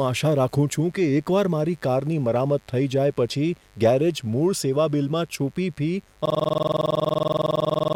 આશા રાખું છું કે એકવાર મારી કારની મરામત થઈ જાય પછી ગેરેજ મૂળ સેવાબિલમાં છુપી ફી